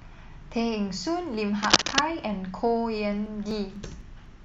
Tay Eng Soon Lim Hak Tai and Khor Ean Ghee